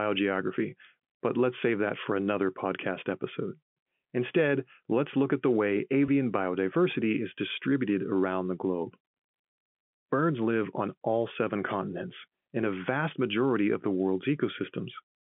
biogeography, but let's save that for another podcast episode. Instead, let's look at the way avian biodiversity is distributed around the globe. Birds live on all seven continents in a vast majority of the world's ecosystems,